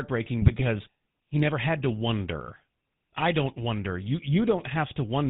heartbreaking because he never had to wonder. I don't wonder. You you don't have to wonder.